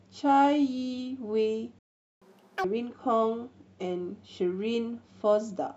Chai Yee Wei Irene Khong and Shirin Fozdar